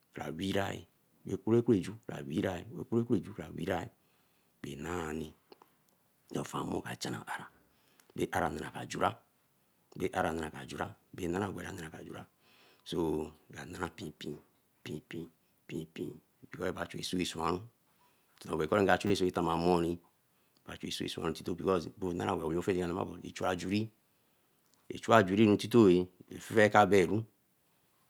weerai, kwenkwe nju bra weehrah bi nani. Ofan mu a channa ara, bay ara nara ba jura, bay ara nara bay jura, e nara wey ka jura, so nka nara pien pien pien pien pien pien mba to chu esua na. Kori ka chu esua tama a mor, nga chu esua swan ntito ofiegine see chu ajuri, nchua ajuri ntito oo.